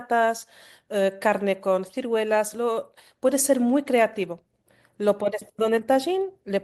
patatas, eh, carne con ciruelas. Lo, puedes ser muy creativo. Lo pones todo en el tajín, le